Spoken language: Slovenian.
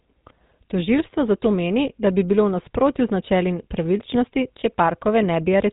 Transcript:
Tožilstvo zato meni, da bi bilo v nasprotju z načeli pravičnosti, če Parkove ne bi